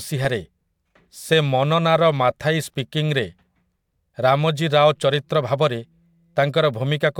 ମସିହାରେ, ସେ 'ମନନାର ମାଥାଇ ସ୍ପିକିଂ' ରେ ରାମଜୀ ରାଓ ଚରିତ୍ର ଭାବରେ ତାଙ୍କର ଭୂମିକାକୁ